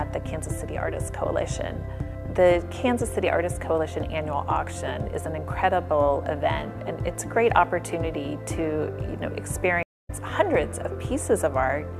at the Kansas City Artists Coalition. The Kansas City Artists Coalition annual auction is an incredible event and it's a great opportunity to you know, experience hundreds of pieces of art